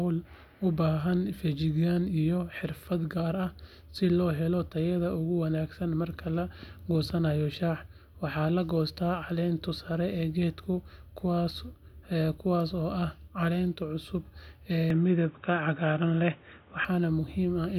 hawl u baahan feejignaan iyo xirfad gaar ah si loo helo tayada ugu wanaagsan marka la goosanayo shaaha waxaa la goostaa caleenta sare ee geedka kuwaas oo ah caleenta cusub ee midabka cagaaran leh waxaana muhiim ah